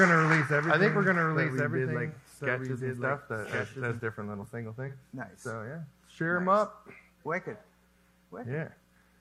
I think we're going to release everything that we did, like sketches and stuff, that as, as different little single things. Nice. So, yeah. Cheer nice. them up. Wicked. Wicked. Yeah.